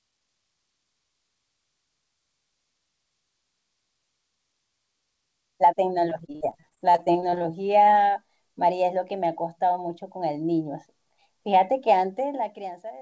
La tecnología. La tecnología, María, es lo que me ha costado mucho con el niño. Fíjate que antes la crianza de